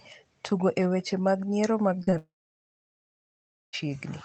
Tug e' weche mag nyiero mag machiegni.